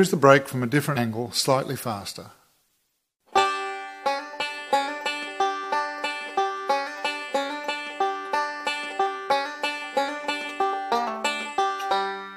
the break from a different angle, slightly faster.